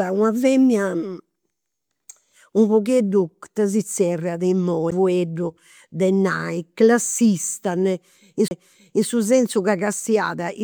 una femina u' pagheddu ita si zerriat imui fueddu de nai, classista in su sensu ca castiat